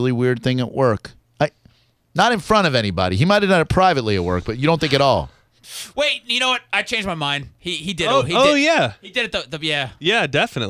weird thing at work. I, not in front of anybody. He might have done it privately at work, but you don't think at all. Wait, you know what? I changed my mind. He he did oh, it. He oh did, yeah. He did it the, the yeah. Yeah, definitely.